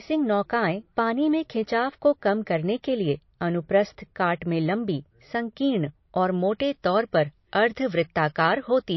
racing नौकाएं पानी में खिंचाव को कम करने के लिए अनुप्रस्थ काट में लंबी, संकीर्ण और मोटे तौर पर अर्ध वृत्ताकार होती